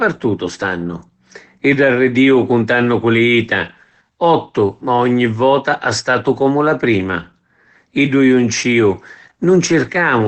partutu st’annu?”. Idda ridiu cuntannu cu li jita. “Ottu, ma ogni vota ha statu comu la prima.” Iddu junciu: “Nun circamu